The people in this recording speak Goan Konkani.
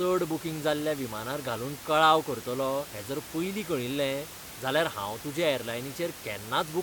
चड बूकींग जाल्ल्या विमानार घालून कळाव करतलो हें जर पयलीं कळिल्लें जाल्यार हांव तुजे ऍरलाइनीचेर केन्नाच बुक